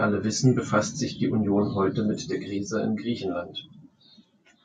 alle wissen, befasst sich die Union heute mit der Krise in Griechenland.